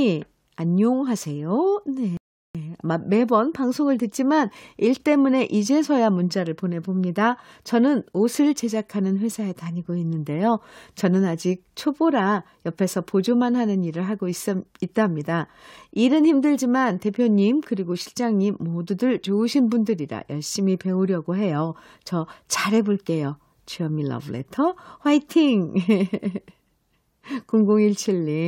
안녕하세요. 네. 아마 매번 방송을 듣지만 일 때문에 이제서야 문자를 보내봅니다. 저는 옷을 제작하는 회사에 다니고 있는데요. 저는 아직 초보라 옆에서 보조만 하는 일을 하고 있, 있답니다. 일은 힘들지만 대표님 그리고 실장님 모두들 좋으신 분들이라 열심히 배우려고 해요. 저 잘해볼게요. 주현미 러브레터 화이팅! 0017님.